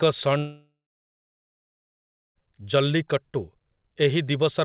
ଏକ ଜଲ୍ଲିକଟ୍ଟୁ, ଏହି ଦିବସର